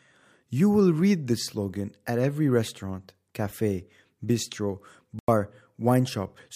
you will read this slogan at every restaurant, cafe, bistro, bar, wine shop,